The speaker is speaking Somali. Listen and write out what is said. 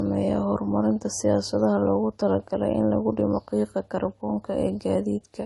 saameeyaa horumarinta siyaasadaha loogu talagalay in lagu dhimo qiiqa kaarboonka ee gaadiidka.